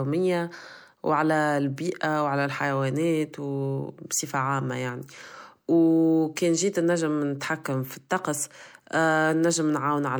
اليومية و على البيئة و على الحيوانات و بصفة عامة يعني و كان جيت نجم نتحكم فالطقس نجم نعاون على